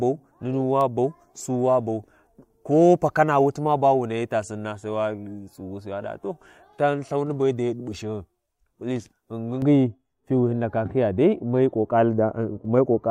bau nunu wa bau, su wa bau ko pakana wuti ma ba wu nahyi ta Sinna sai wa tsighusi wa ɗaba to taghin Lthauni de be ɗi P’u shi hyin, ngyi, gyiyi, fi wi hyin ndaka khiya dai ume ƙɔali don all ume ƙoƙoli